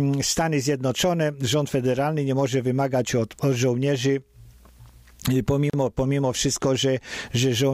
Stany Zjednoczone Rząd federalny nie może wymagać od, od żołnierzy y, pomimo, pomimo wszystko, że, że